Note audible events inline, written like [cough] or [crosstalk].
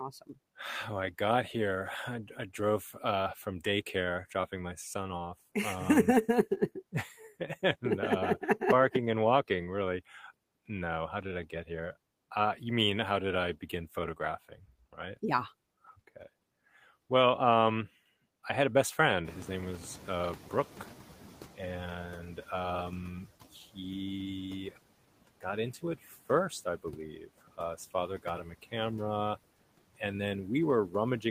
awesome. How I got here. I, I drove uh, from daycare, dropping my son off, um, [laughs] and uh, barking and walking, really. No, how did I get here? Uh, you mean, how did I begin photographing, right? Yeah. Okay. Well, um, I had a best friend. His name was uh, Brooke. And um, he got into it first, I believe. Uh, his father got him a camera, and then we were rummaging